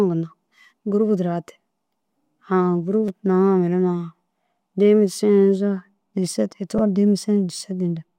ginna gûrubu duro hatig. Haã gûrub tindaŋa mere na dêmil sîs dîset êtuwal dêmil seŋ êtuwal dîset yintig.